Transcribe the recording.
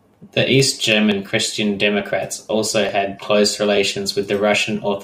The East German Christian Democrats also had close relations with the Russian